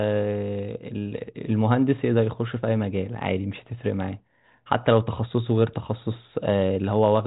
آه، ال- المهندس يقدر يخش في اي مجال عادي مش هتفرق معاه حتى لو تخصصه غير تخصص آه، اللي هو واخده